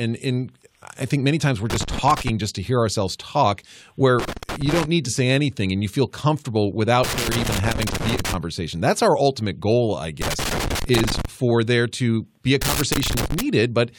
and, and I think many times we're just talking just to hear ourselves talk, where you don't need to say anything and you feel comfortable without there even having to be a conversation. That's our ultimate goal, I guess, is for there to be a conversation if needed, but